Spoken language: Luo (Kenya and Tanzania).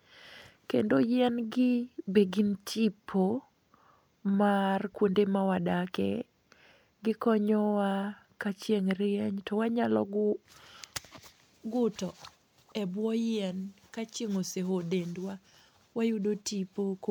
Kendo yien gi be gin tipo ma kuonde ma wadakie. Gikonyowa kachieng' rieny to wanyalo guto ebwo yien kachieng' ose olo dendwa. Wayudo tipo